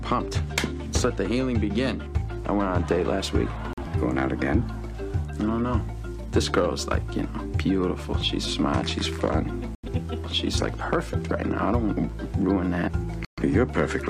pumped. Let's let the healing begin. I went on a date last week. Going out again? I don't know. This girl's like, you know, beautiful. She's smart. She's fun. She's like perfect right now. I don't want to ruin that. Maybe you're perfect